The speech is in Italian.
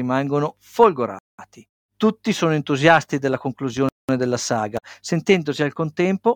rimangono folgorati. Tutti sono entusiasti della conclusione della saga, sentendosi al contempo,